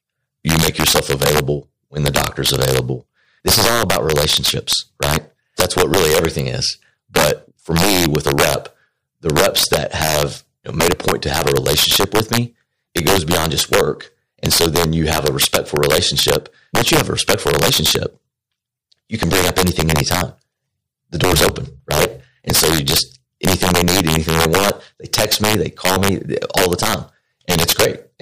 You make yourself available when the doctor's available. This is all about relationships, right? That's what really everything is. But for me, with a rep, the reps that have made a point to have a relationship with me, it goes beyond just work. And so then you have a respectful relationship. Once you have a respectful relationship, you can bring up anything anytime. The door's open, right? And so you just anything they need, anything they want, they text me, they call me all the time and it's great.